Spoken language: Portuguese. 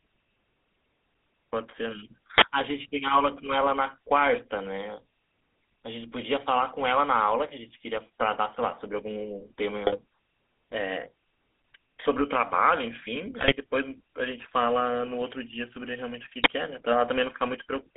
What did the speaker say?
Pode ser, né? A gente tem aula com ela na quarta, né? A gente podia falar com ela na aula, que a gente queria tratar, sei lá, sobre algum tema. é, sobre o trabalho, enfim. Aí depois a gente fala no outro dia sobre realmente o que que é, né? Pra ela também não ficar muito preocupada.